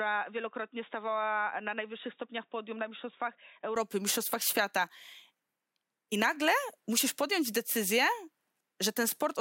która wielokrotnie stawała na najwyższych stopniach podium na mistrzostwach Europy, mistrzostwach świata. I nagle musisz podjąć decyzję, że ten sport